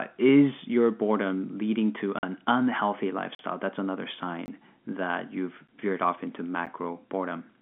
is your boredom leading to an unhealthy lifestyle? That's another sign that you've veered off into macro boredom.